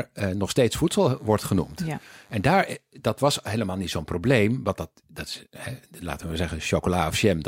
eh, nog steeds voedsel wordt genoemd. Ja. En daar, dat was helemaal niet zo'n probleem. Want dat, dat is, laten we zeggen, chocola of jam,